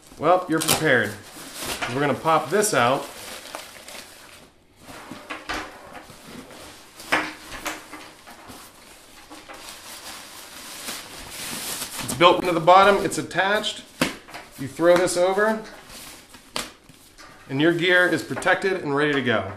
Well, you're prepared. We're gonna pop this out built into the bottom. It's attached. You throw this over and your gear is protected and ready to go.